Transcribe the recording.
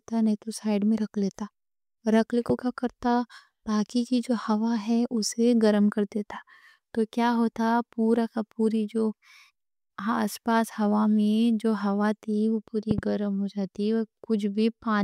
دیتا، نہیں تو سائیڈ میں رکھ لیتا۔ رکھ لی کو کا کرتا، باقی کی جو ہوا ہے اسے گرم کر دیتا۔ تو کیا ہوتا، پورا کا پوری جو اس پاس ہوا میں جو ہوا تھی، پوری گرم ہو جاتی، کچھ بھی پانی